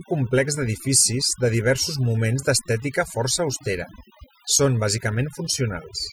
complex d'edificis de diversos moments d'estètica força austera, són bàsicament funcionals.